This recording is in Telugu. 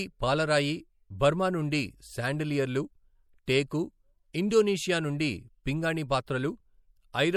పాలరాయి, బర్మా నుండి శాండిలియర్లు, టేకు, ఇండోనేషియా నుండి పింగాణీ పాత్రలు,